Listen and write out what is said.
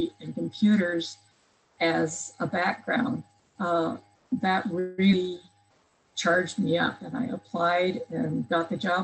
and computers as a background, uh, that really charged me up. And I applied and got the job